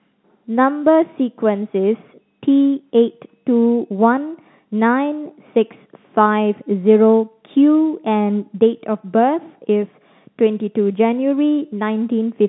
number sequence is T eight two one nine six five zero Q and date of birth is twenty two January nineteen